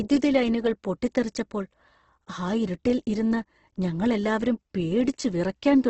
വൈദ്യുതി ലൈനുകൾ പൊട്ടിത്തെറിച്ചപ്പോൾ ആ ഇരുട്ടിൽ ഇരുന്ന് ഞങ്ങൾ എല്ലാവരും പേടിച്ച് വിറയ്ക്കാൻ